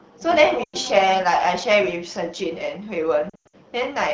so then share like I share with Shen-Jun and Hui-Wen then like